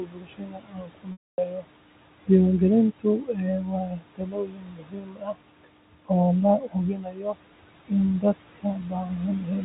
bulshada aan ku noolahay. Diiwaangelintu waa tallaabo muhiim ah oo lagu hubinayo in dadka baahan